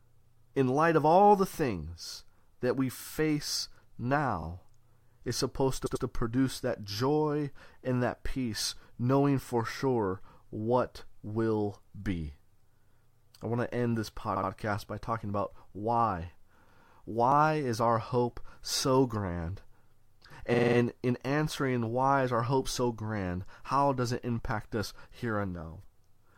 In light of all the things that we face now, is supposed to produce that joy and that peace, knowing for sure what will be. I want to end this podcast by talking about why. Why is our hope so grand? And in answering why is our hope so grand, how does it impact us here and now?